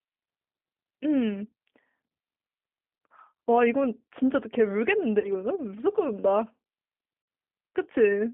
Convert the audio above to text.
음. 와, 이건 진짜 걔 울겠는데, 이거는? 무조건 운다. 그치?